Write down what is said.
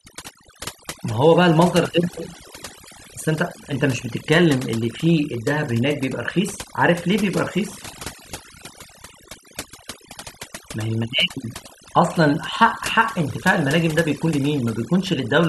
ما هو بقى المصدر غير بس انت انت مش بتتكلم اللي فيه الذهب هناك بيبقى رخيص عارف ليه بيبقى رخيص ما هي المناجم اصلا حق حق انتفاع المناجم ده بيكون لمين ما بيكونش للدوله